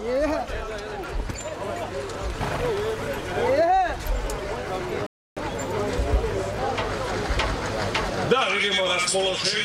lijepo raspoloženje